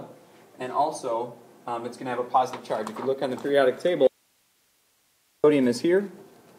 and also um, it's going to have a positive charge. If you look on the periodic table, sodium is here,